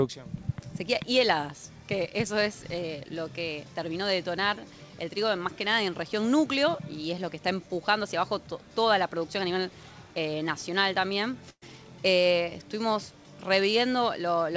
producción? Sequía y heladas que eso es eh, lo que terminó de detonar el trigo más que nada en región núcleo y es lo que está empujando hacia abajo toda la producción a nivel eh, nacional también. Eh, estuvimos reviviendo los,